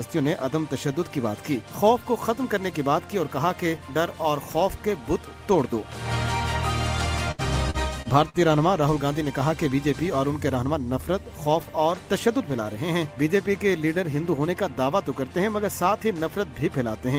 हस्तियों ने अदम तशद की बात की खौफ को खत्म करने की बात की और कहा की डर और खौफ के बुत तोड़ दो भारतीय रहनमा राहुल गांधी ने कहा कि बीजेपी और उनके रहनमा नफरत खौफ और तशद फैला रहे हैं बीजेपी के लीडर हिंदू होने का दावा तो करते हैं मगर साथ ही नफरत भी फैलाते